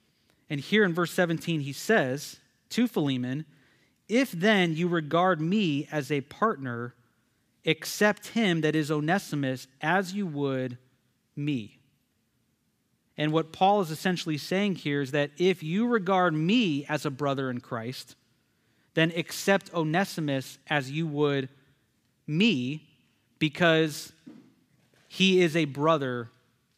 And here in verse 17, he says to Philemon, If then you regard me as a partner, accept him that is Onesimus as you would me. And what Paul is essentially saying here is that if you regard me as a brother in Christ, then accept Onesimus as you would me because he is a brother